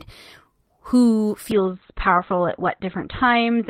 who feels powerful at what different times